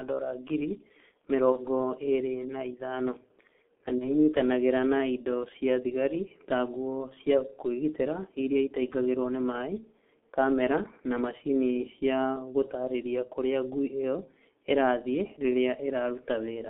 dora ngiri mĩrongo ĩĩrĩ na ithano, na ĩnyitanagĩra na indo cia thigari, ta nguo cia kwĩgitĩra iria itingĩingĩingĩrũo nĩ maĩ, kamera, na macini cia gũtaarĩria kũrĩa ngui ĩyo ĩrathiĩ rĩrĩa ĩraruta wĩra.